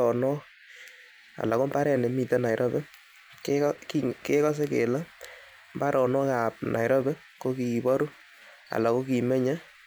mbaronok ala kombaret nemiten Nairobi kegose kele mbarenik ab Nairobi ko kiboru anan ko kimmenye